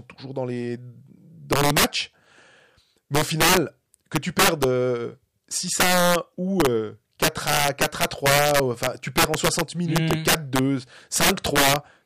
toujours dans les dans les matchs. Mais au final, que tu perdes 6 euh, à 1 ou 4, euh, à, 4 à 3, enfin, tu perds en 60 minutes, 4-2, hmm. 5-3,